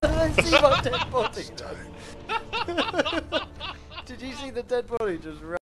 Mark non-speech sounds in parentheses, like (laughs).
I (laughs) see my dead body. (laughs) Did you see the dead body just? run?